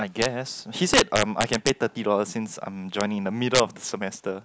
I guess he said um I can pay thirty dollars since I am joining in the middle of semester